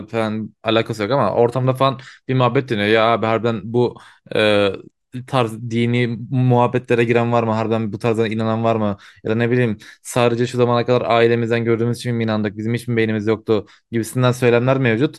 falan alakası yok ama ortamda falan bir muhabbet dönüyor. Ya abi harbiden bu e, tarz dini muhabbetlere giren var mı? Harbiden bu tarzdan inanan var mı? Ya da ne bileyim sadece şu zamana kadar ailemizden gördüğümüz için mi inandık? Bizim hiç mi beynimiz yoktu? Gibisinden söylemler mevcut